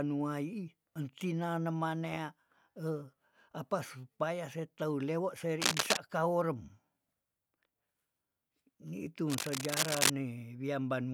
embanuai ih entina nemanea apa supaya seteu lewo seri bisa kaworem, nitum sejarah ne wiam banua.